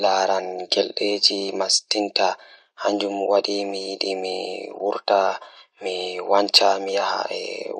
leydi leƴƴi, Miɗo waɗataa waawde heɓde nguurndam e koɗɗe waɗata